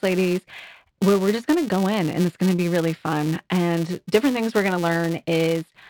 ladies where we're just going to go in and it's going to be really fun. And different things we're going to learn is